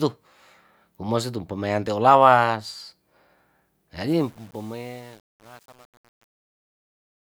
kumosotu pawayante olawas jadi peme masama kemoku suaki wiansalu